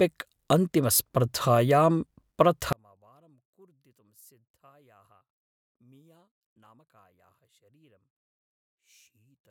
अन्तिमस्पर्धायां प्रथमवारं कूर्दितुं सिद्धायाः मिया नामकायाः शरीरं शीतलम्